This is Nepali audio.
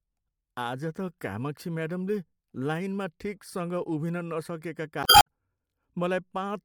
आज त कामाक्षी म्याडमले लाइनमा ठिकसँग उभिन नसकेका कारण मलाई पाँच